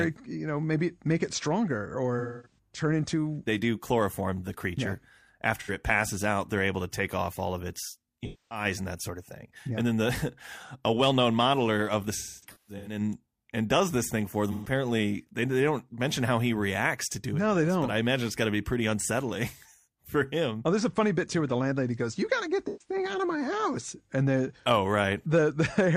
or you know maybe make it stronger or turn into. They do chloroform the creature. Yeah. After it passes out, they're able to take off all of its you ties and that sort of thing. Yeah. And then the a well-known modeler of the city comes in and and does this thing for them. Apparently, they, they don't mention how he reacts to doing. No, they don't. But I imagine it's got to be pretty unsettling. for him. Oh, there's a funny bit too where the landlady goes, "You got to get thing out of my house," and the oh right, the, the